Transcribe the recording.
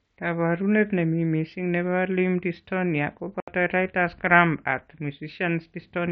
Kabarunet nemi mising nebo limp dystonia koboto writer's cramp ak musician's dystonia